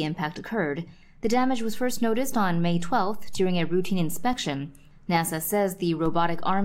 impact occurred. The damage was first noticed on May 12th during a routine inspection. NASA says the robotic arm